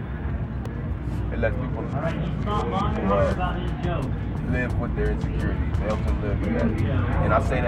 it lets people live with their insecurities. They help them live with that. And I say